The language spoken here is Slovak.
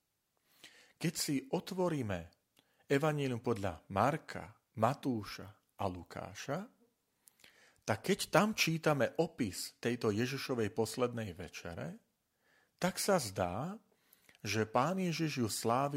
Keď si otvoríme Evangelium podľa Marka, Matúša a Lukáša, tak keď tam čítame opis tejto Ježišovej poslednej večere, tak sa zdá, že pán Ježiš ju slávil